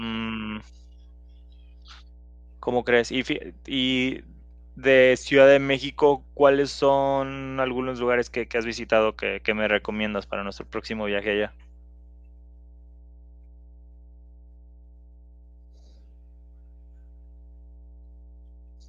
Mm, ¿cómo crees? Y fie y de Ciudad de México, ¿cuáles son algunos lugares que que has visitado que que me recomiendas para nuestro próximo viaje allá?